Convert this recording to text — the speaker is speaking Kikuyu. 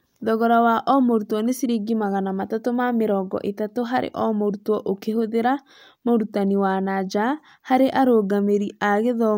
Thogora wa o mũrutwo nĩ ciringi magana matatu ma mĩrongo ĩtatu harĩ o mũrutwo ũkĩhũthĩra mũrũtani wa naja harĩ arũngamĩri a gĩthomo